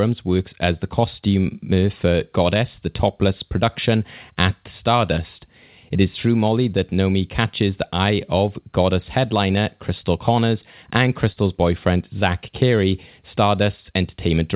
Abrams, works as the costumer for Goddess, the topless production at Stardust. It is through Molly that Nomi catches the eye of Goddess headliner Crystal Connors and Crystal's boyfriend Zach Carey, Stardust's entertainment